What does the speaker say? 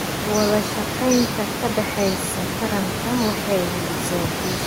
Wadashaqeynta ka dhaxaysa taranta waxay hubisaa guusha.